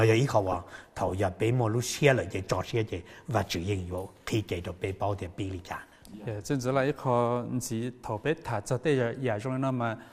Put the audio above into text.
nói ý khẩu à thảo giờ bé mò lúc xe lại chỉ cho xe chỉ và chữ dân vô khi chỉ được bé bao thì bi lịch chán chính là ý khẩu chỉ thảo bé thả cho tới giờ giờ dạ, trong đó mà